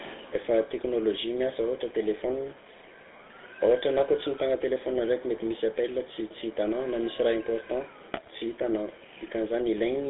efa teknôlôjia miasa ôhatra telefôna, ôhatra ana koa tsy mitagna telefôna ndraiky mety misy appel tsy tsy hitanao na misy raha important tsy hitanao dikan'izany ilegny